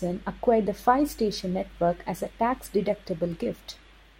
acquired the five-station network as a tax-deductible gift.